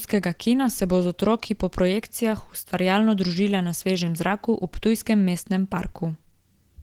ptujskega kina se bo z otroki po projekcijah ustvarjalno družila na svežem zraku v ptujskem Mestnem parku.